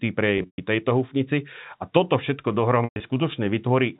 pre, pri tejto hufnici. A toto všetko dohromady skutočne vytvorí,